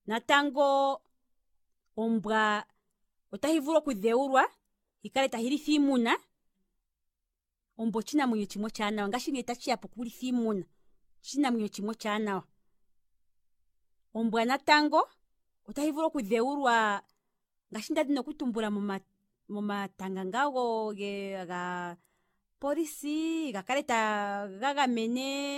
natango ombwa otahi vulu oku dhe wulwa hi kale tahi litha iimuna, ombwa otshinamwenyo tshimwe otshaa nawa ngaashi ngele tatshiya poku litha iimuna otshinamwenyo tshimwe otshaanawa, ombwa natango otahi vulu okudhewulwa ngaashi nda dhina oku tumula, momatanga ngaa goo gaa polisi, ga kale taga gamene,